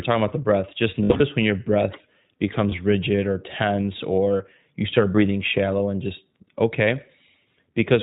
talking about the breath. Just notice when your breath becomes rigid or tense, or you start breathing shallow, and just okay because